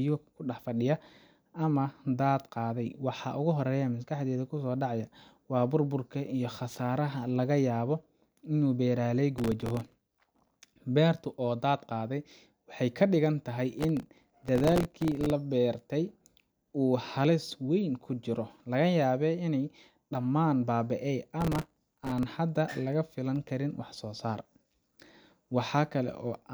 biyo dad qadhe, waxaa u hore oo maaskaxdeyda kuso dacaaya waxaa waye bur burka iyo qasaraha, in beera leygu wajaho beertu oo dad qade waxee kadigantahy in dadhalki labeere u halis weyn kujiraa daman babieye ama kafilan kiranwaxan